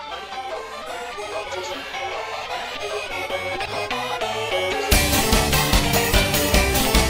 Thank you.